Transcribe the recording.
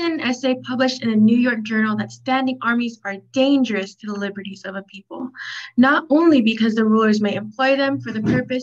an essay published in a New York Journal that standing armies are dangerous to the liberties of a people, not only because the rulers may employ them for the purposes